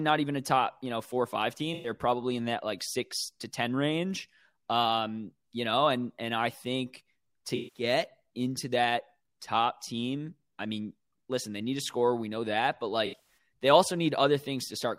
not even a top, you know, four or five team. probably in that like six to 10 range. Um, you know, and, and I think to get into that top team, I mean, listen, they need to score. We know that, but like they also need other things to start